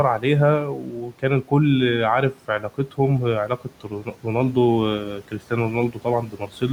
عليها وكان الكل عارف علاقتهم آه، علاقة رون- رونالدو آه، كريستيانو رونالدو طبعا بمارسيلو